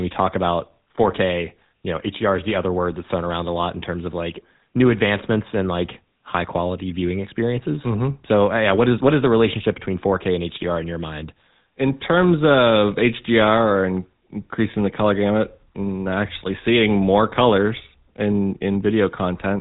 we talk about 4K, you know, HDR is the other word that's thrown around a lot in terms of like new advancements and like high quality viewing experiences. Mm-hmm. So, uh, yeah, what is what is the relationship between 4K and HDR in your mind? In terms of HDR or increasing the color gamut and actually seeing more colors in in video content